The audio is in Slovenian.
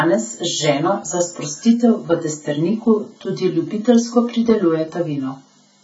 Danes z ženo za sprostitev v Destrniku tudi ljubiteljsko pridelujeta vino.